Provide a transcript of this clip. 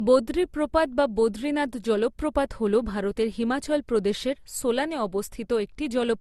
বদ্রী প্রপাত বা বদ্রীনাথ জলপ্রপাত হল ভারতের হিমাচল প্রদেশের সোলানে অবস্থিত একটি